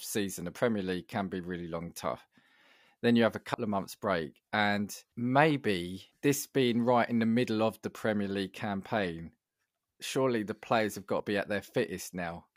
season the premier league can be really long tough then you have a couple of months break and maybe this being right in the middle of the premier league campaign surely the players have got to be at their fittest now